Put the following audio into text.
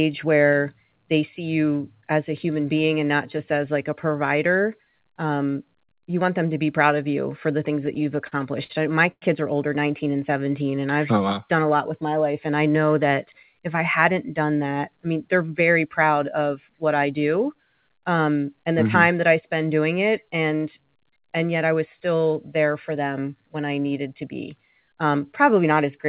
age where they see you as a human being and not just as like a provider um, you want them to be proud of you for the things that you've accomplished I, my kids are older 19 and 17 and i've oh, wow. done a lot with my life and i know that if i hadn't done that i mean they're very proud of what i do um, and the mm-hmm. time that i spend doing it and and yet i was still there for them when i needed to be um, probably not as great